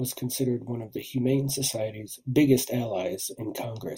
was considered one of the Humane Society's biggest allies in Congress.